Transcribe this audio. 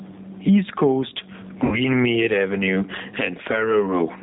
East Coast Greenmead Avenue and Farrer Road